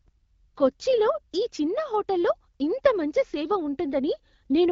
కొచ్చిలో ఈ చిన్న హోటల్లో ఇంత మంచి సేవ ఉంటుందని నేను